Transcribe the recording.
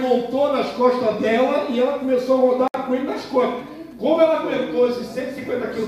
montou nas costas dela e ela começou a rodar com ele nas costas. Como ela aguentou esses 150 quilos